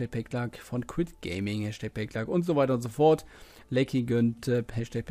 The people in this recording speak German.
Packlag. Von Quit Gaming. Hashtag Packlag. Und so weiter und so fort. Lecky gönnt. Äh, Hashtag